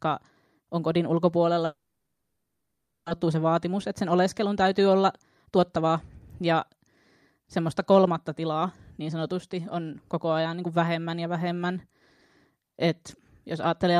on kodin ulkopuolella, ulottuu se vaatimus, että sen oleskelun täytyy olla tuottavaa ja semmoista kolmatta tilaa niin sanotusti on koko ajan niin kuin vähemmän ja vähemmän. Et jos ajattelee